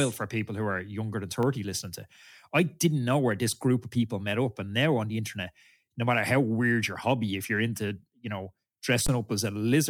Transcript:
wild for people who are younger than thirty listening to. I didn't know where this group of people met up, and now on the internet, no matter how weird your hobby, if you're into you know dressing up as a lizard,